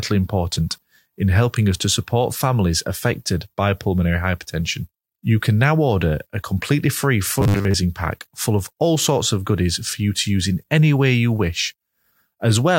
important in helping us to support families affected by pulmonary hypertension. You can now order a completely free fundraising pack full of all sorts of goodies for you to use in any way you wish, as well